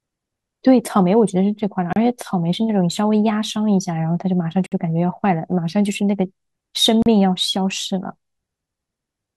对，草莓我觉得是最夸张，而且草莓是那种你稍微压伤一下，然后它就马上就感觉要坏了，马上就是那个生命要消失了，